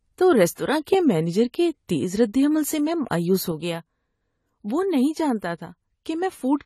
تو ریستوراں کے مینیجر کے تیز ردعمل سے میں مایوس ہو گیا۔ وہ نہیں جانتا تھا کہ میں فوڈ